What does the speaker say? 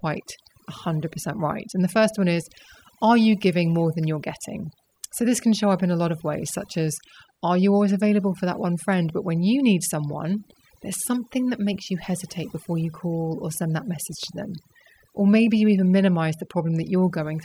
quite 100% right. And the first one is are you giving more than you're getting? So, this can show up in a lot of ways, such as are you always available for that one friend? But when you need someone, there's something that makes you hesitate before you call or send that message to them. Or maybe you even minimize the problem that you're going